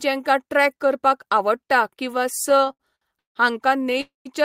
जेंकां ट्रॅक करपाक आवडटा किंवा स हांकां नेचर्स